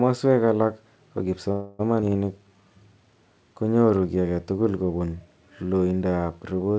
kimoswek alak ko kipsomaninik konyoru ki age tugul kobun loindo ab